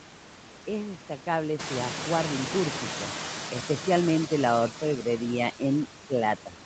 Es destacable su ajuar litúrgico, especialmente la orfebrería en plata.